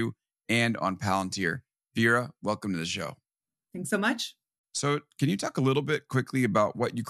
and on Palantir. Vera, welcome to the show. Thanks so much. So, can you talk a little bit quickly about what